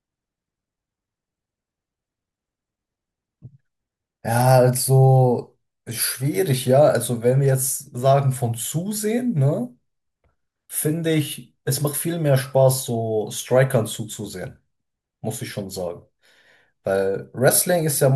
Ja, also schwierig, ja. Also wenn wir jetzt sagen von zusehen, ne, finde ich, es macht viel mehr Spaß, so Strikern zuzusehen, muss ich schon sagen. Weil Wrestling ist ja